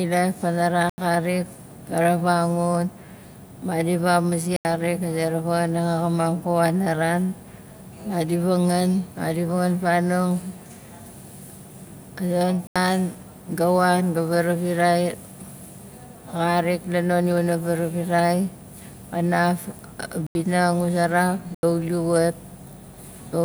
milaif panaran karik, a ravangun, madi vamazi xarik wana zera vanganang axamam ku wanaran, madi vangan, madi vangan fanong a zonon tan ga wan ga varavirai xarik la non iwana varavirai xanaf a bina xa nguzaraf ga uli wat wat